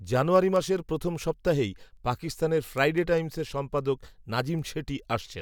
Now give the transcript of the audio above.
জানুয়ারি মাসের প্রথম সপ্তাহেই, পাকিস্তানের ফ্রাইডে টাইমসএর সম্পাদক, নাজিম শেঠি আসছেন